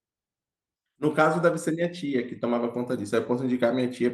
No caso, deve ser minha tia que tomava conta disso. Aí eu posso indicar minha tia